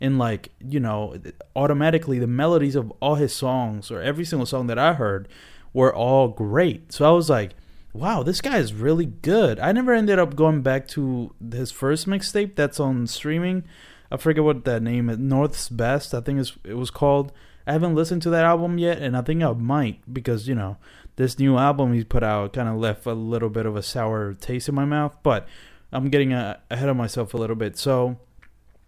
and like you know, automatically the melodies of all his songs or every single song that I heard were all great. So I was like, wow, this guy is really good. I never ended up going back to his first mixtape that's on streaming. I forget what that name is. Northsbest, I think it was called. I haven't listened to that album yet, and I think I might because you know this new album he put out kind of left a little bit of a sour taste in my mouth. But I'm getting uh, ahead of myself a little bit. So